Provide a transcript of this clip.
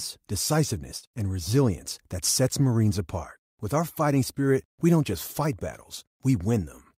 decisiveness, and resilience that sets Marines apart. With our fighting spirit, we don't just fight battles, we win them.